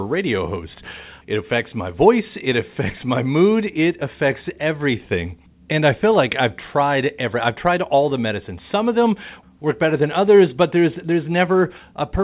a radio host. It affects my voice, it affects my mood, it affects everything. And I feel like I've tried every I've tried all the medicines. Some of them work better than others, but there's there's never a